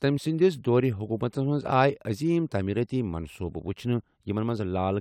تٔمۍ سٕنٛدِس دورِ حُکوٗتس منٛز آیہِ عٔظیٖم تعٲمیٖرٲتی منٛصوبہٕ وٕچھنہٕ یِمن منٛز لال